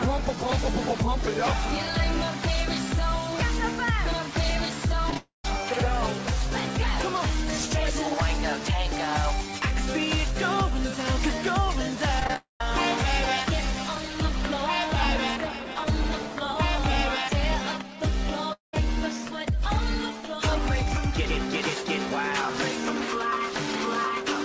pump, pump, pump, pump, pump it up.